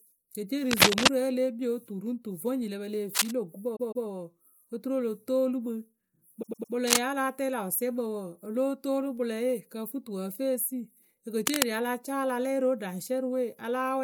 ke ce wǝ ri zomurǝ wǝ́ e lée kpii o tu ri ŋ tu vǝ́ nyi lǝ pǝ leh fii lö gukpǝ wǝǝ oturu o lo toolu kpǝ kpʊlɔɛ a láa tɛɛ lâ wǝsiɛkpǝ wǝǝ, o lo toolu kpʊlɔye kɨ ǝ fǝ tuwǝ ǝ fǝ e sii. Wǝ ke ce wǝ ri a la caa a la lɛ rǝ o, ɖaŋsiɛrǝwe a láa wɛ